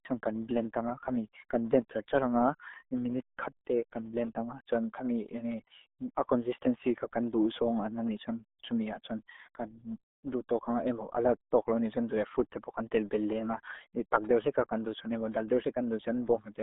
chún kan blend ánga, kami kan blend tsar tsar ánga, íngi neit kát te kan blend ánga, chún kami íngi a consistency ka kan dú sóonga ángani chún chúmí ánga, chún du tóoká ánga imó alá tóoká ángani chún dué a fruite po kan tél belle ánga, ták déuse ka kan dúse ánga imó dál déuse kan dúse ánga